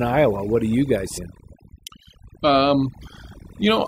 Iowa, what are you guys seeing? Um, you know,